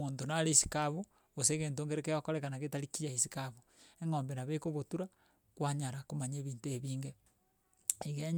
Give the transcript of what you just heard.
omonto nare isiko abwo gose egento nkere kegokorekana getari kiya isiko abwo. Eng'ombe nabo ekogotura kwanyara komanya ebinto ebinge. Iga enya